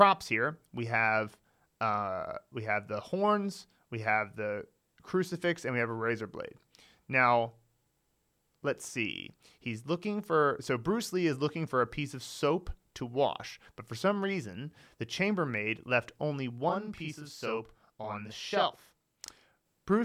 props here. We have uh, we have the horns, we have the crucifix, and we have a razor blade. Now, let's see. He's looking for so Bruce Lee is looking for a piece of soap to wash, but for some reason, the chambermaid left only one piece of soap on the shelf. Bruce